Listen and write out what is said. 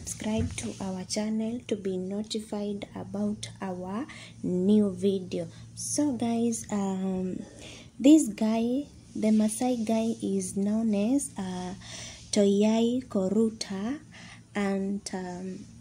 subscribe to our channel to be notified about our new video so guys um this guy the Maasai guy is known as uh, Toyai Koruta and um,